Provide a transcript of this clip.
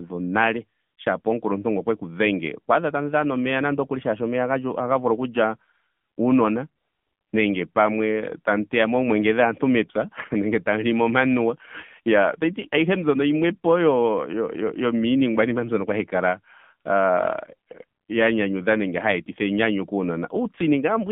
dhonale. Shapo omukuluntu ngele okweku dhenge okwaadha tamu dhana omeya nando okuli molwaashoka omeya ohaga vulu okulya uunona nenge pamwe tamu teyamo oomwenge dhaantu mepya nenge tamu limo omanuwa. tashiti ayihe mbyono yimwepo yo- yo- yomiiningwanima mbi kwali hayi kala a- a ya nyanyudha nenge hayi etitha enyanyu kuunona. uutsini ngaa mbwi.